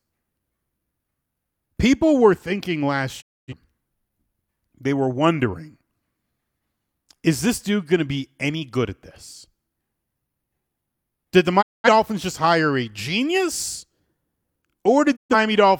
People were thinking last they were wondering, is this dude going to be any good at this? Did the Miami Dolphins just hire a genius? Or did Miami Dolphins